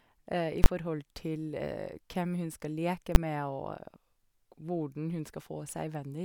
I forhold til hvem hun skal leke med, og hvordan hun skal få seg venner.